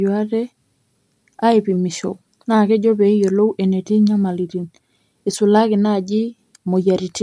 ate aipimisho amu kejo peeyiolou enetii inyamalitin isulaki naaji imoyiaritin